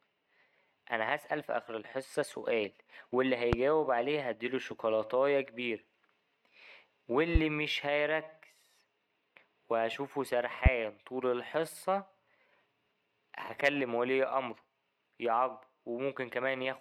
أنا هسأل في آخر الحصة سؤال واللي هيجاوب عليه هديله شيكولاتايه كبيرة، واللي مش هيركز وهشوفه سرحان طول الحصة هكلم ولي أمره يعاقبه وممكن كمان ياخد